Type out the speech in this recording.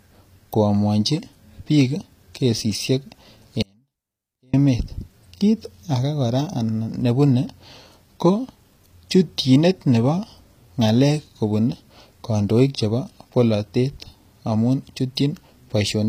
koamuanchi bik kesisiek emet kit ake ne bune ko chutyinet nebo ngakek kobun. Kondoik chebo bolotet amun chutyin